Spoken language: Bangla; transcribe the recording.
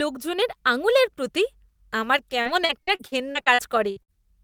লোকজনের আঙুলের প্রতি আমার কেমন একটা ঘেন্না কাজ করে।